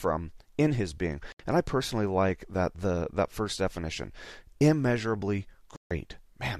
from in his being. And I personally like that the that first definition, immeasurably great. Man,